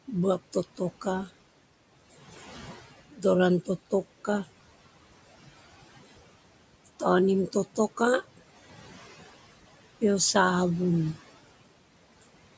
buak totoka, doran totoka, tonim totoka, peha savun.